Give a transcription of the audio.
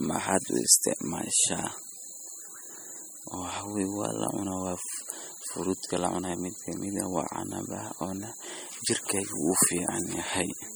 maxaad u isticmaashaa waxawa wa lucuna frutka lacuna miid kamid eh wa canabah ona jirkad uficiinyih.